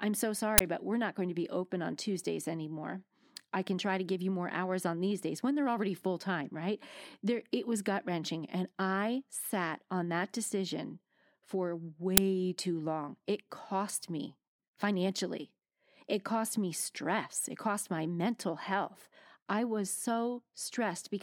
I'm so sorry, but we're not going to be open on Tuesdays anymore. I can try to give you more hours on these days when they're already full time, right? There, it was gut wrenching. And I sat on that decision for way too long. It cost me financially. It cost me stress. It cost my mental health. I was so stressed because